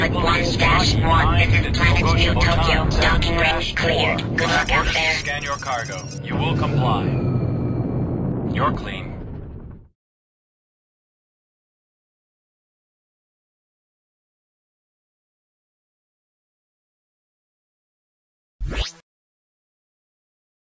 1 dash 1, this is Planet New, Tokyo. Docking range cleared. Good luck out there. Scan your cargo. You will comply. You're clean.